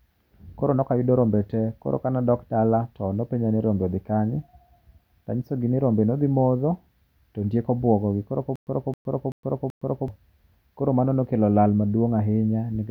Koro nokayudo rombe te. Koro kaneadok dala to nopenja ni rombe odhi kanye? To anyisogi ni rombe nodhi modho to ondiek obwogogi. Koro koro mano nokelo lal maduong' ahinya. Nikech